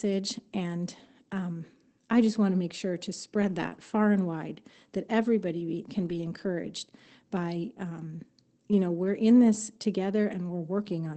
message. And um, I just want to make sure to spread that far and wide that everybody be, can be encouraged by, um, you know, we're in this together and we're working on